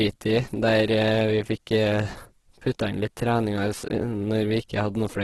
fritid der vi fikk putta inn litt trening aes når vi ikke hadde noen flere